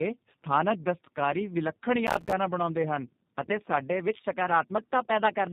ਗਏ ਸਥਾਨਕ ਦਸਤਕਾਰੀ ਵਿਲੱਖਣ ਯਾਦਗਾਰਾਂ ਬਣਾਉਂਦੇ ਹਨ ਅਤੇ ਸਾਡੇ ਵਿੱਚ ਸਕਾਰਾਤਮਕਤਾ ਪੈਦਾ ਕਰਦੇ